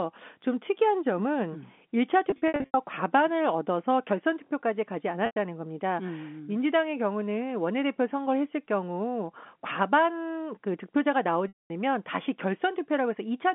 좀 특이한 점은 음. 1차 투표에서 과반을 얻어서 결선 투표까지 가지 않았다는 겁니다. 음. 민주당의 경우는 원내대표 선거를 했을 경우 과반 그 득표자가 나오지 않으면 다시 결선 투표라고 해서 2차